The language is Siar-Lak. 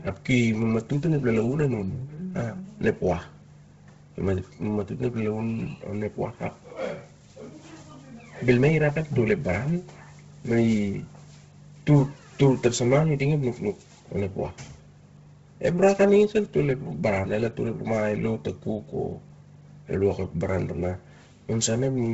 di ki matutut onep lalaun anun on ep wah. Apbel ma irak el tol ap baran ma i turtur sa ma oni ding ep nuknuk onep wah. Ep rak aning surel tol ep baran. El atar ep rumai el kopsur a kuk o el tol ep baran lar